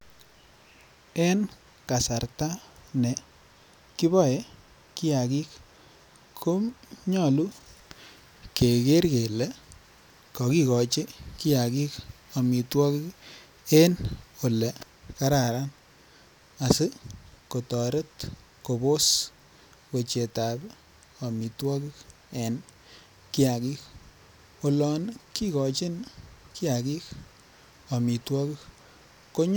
En kasarta ne kiboe kiagik ko nyoluu keger kelee kogochi kiagik omitwokik en ole kararan asi kotoret kobos wechetab omitwokik en kiagik olon kigochin kiagik okitwokik ko